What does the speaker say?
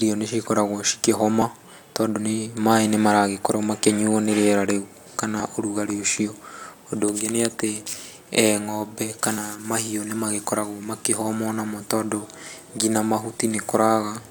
irio nĩ cikoragwo cikĩhoma tondũ maĩ nĩ maragĩkorwo makĩnyuo nĩ rĩera rĩu kana ũrugarĩ ũcio, ũndũ ũngĩ nĩ atĩ, ng'ombe kana mahiũ nĩ magĩkoragwo makĩhoma onamo tondũ nginya nginya mahuti nĩ kũraga,